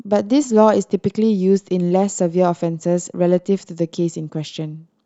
but this law is typically used in less severe offences relative to the case in question